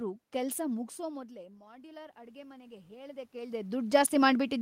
ಕೆಲ್ಸ ಮುಗ್ಸೋ ಮೊದ್ಲೇ ಮಾಡ್ಯುಲರ್ ಅಡ್ಗೆಮನೆಗೆ ಹೇಳ್ದೆ ಕೇಳ್ದೆ ದುಡ್ಡ್‌ ಜಾಸ್ತಿ ಮಾಡ್ಬಿಟಿದಾನೆ,